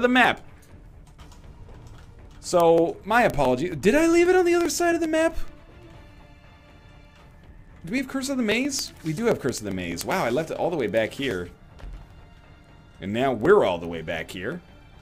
the map. So, my apology. Did I leave it on the other side of the map? Do we have Curse of the Maze? We do have Curse of the Maze. Wow, I left it all the way back here. And now we're all the way back here.